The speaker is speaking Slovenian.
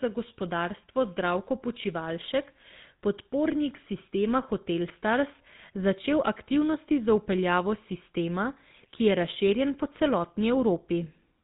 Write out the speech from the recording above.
za gospodarstvo Zdravko Počivalšek, podpornik sistema hotelstars, začel aktivnosti za vpeljavo sistema, ki je razširjen po celotni Evropi.